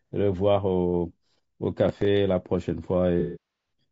revoir au, au café la prochaine fois